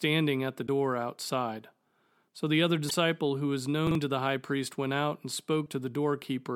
standing at the door outside. So the other disciple who was known to the high priest went out and spoke to the doorkeeper